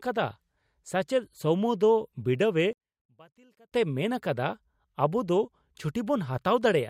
ᱟᱠᱟᱫᱟ ? ᱥᱟᱪᱮᱫ ᱥᱳᱣᱢᱳ ᱫᱚ ᱵᱤᱰᱟᱹᱣᱮ ᱵᱟᱹᱛᱤᱞ ᱠᱟᱛᱮᱭ ᱢᱮᱱ ᱟᱠᱟᱫᱟ ᱟᱵᱩ ᱫᱚ ᱪᱷᱩᱴᱤᱵᱚᱱ ᱦᱟᱛᱟᱣ ᱫᱟᱲᱮᱭᱟᱜᱼᱟ